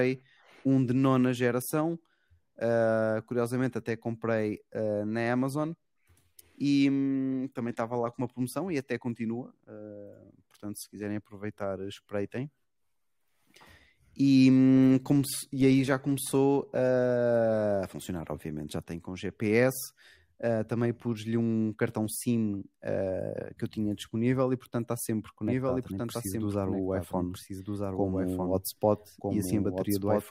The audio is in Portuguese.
um de nona geração, uh, curiosamente até comprei uh, na Amazon, e hum, também estava lá com uma promoção e até continua. Uh, portanto, se quiserem aproveitar, espreitem. E, hum, como, e aí já começou a funcionar, obviamente, já tem com GPS. Uh, eh, também pus-lhe um cartão SIM uh, que eu tinha disponível e, portanto, está sempre conectado. Nem preciso de usar o iPhone como hotspot e assim a bateria do